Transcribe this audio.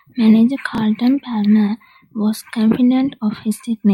manager Carlton Palmer was confident of his signature.